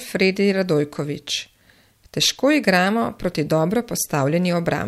Fredi Radojković: 'Težko igramo proti dobro postavljeni obrambi.